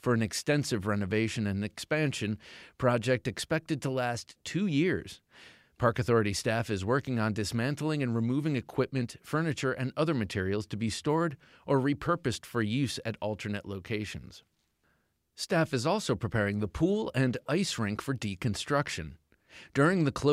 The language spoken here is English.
for an extensive renovation and expansion project expected to last two years. Park Authority staff is working on dismantling and removing equipment, furniture, and other materials to be stored or repurposed for use at alternate locations. Staff is also preparing the pool and ice rink for deconstruction. During the